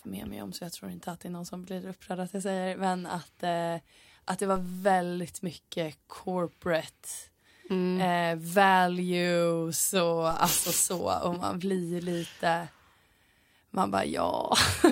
med mig om så jag tror inte att det är någon som blir upprörd att jag säger men att, eh, att det var väldigt mycket corporate mm. eh, values och alltså så och man blir lite man bara ja.